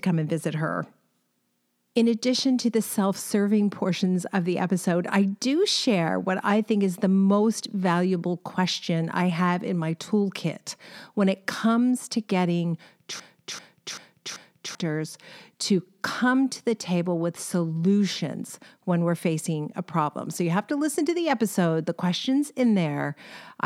come and visit her. In addition to the self serving portions of the episode, I do share what I think is the most valuable question I have in my toolkit when it comes to getting contractors to come to the table with solutions when we're facing a problem. So you have to listen to the episode, the questions in there.